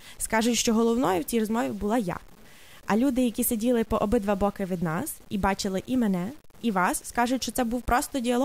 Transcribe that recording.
скажуть, що головною в цій розмові була я. А люди, які сиділи по обидва боки від нас і бачили і мене, і вас, скажуть, що це був просто діалог,